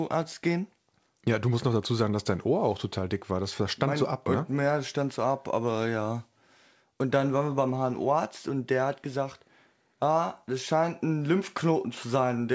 gehen. Ja, du musst noch dazu sagen, dass dein Ohr auch total dick war. Das stand mein, so ab, ne? Ja, das stand so ab, aber ja. Und dann waren wir beim HNO-Arzt und der hat gesagt, ja, ah, das scheint ein Lymphknoten zu sein. der